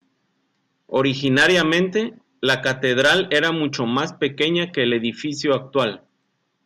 Originariamente, la catedral era mucho más pequeña que el edificio actual.